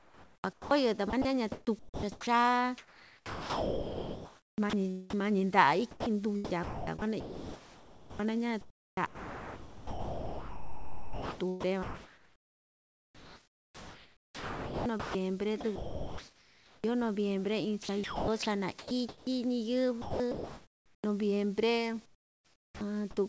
kuakoyo ta nañaña tuku cha chaa tyi mañi mañi ndaꞌa ikɨꞌɨn ndutya kuu ta kua‑naityi tuku‑tun ta kua‑nañaña tuku ndaꞌa‑tun iin yoo yoo otubre van otubre ta yoo noviembre tuku yoo noviempre iin cha yoo cha naityi ñiyɨ́vɨ́ noviempre tuku